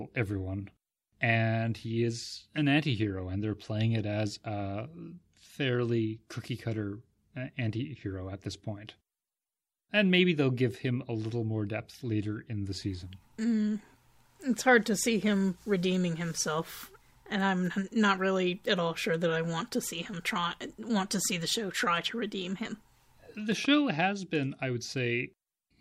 everyone. And he is an anti hero, and they're playing it as a fairly cookie cutter uh, anti hero at this point. And maybe they'll give him a little more depth later in the season. Mm, it's hard to see him redeeming himself and I'm not really at all sure that I want to see him try want to see the show try to redeem him. The show has been, I would say,